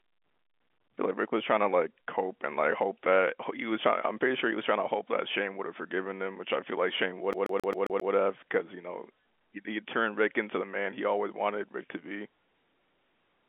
I feel like Rick was trying to like cope and like hope that he was trying. I'm pretty sure he was trying to hope that Shane would have forgiven him, which I feel like Shane would have because you know he, he turned Rick into the man he always wanted Rick to be.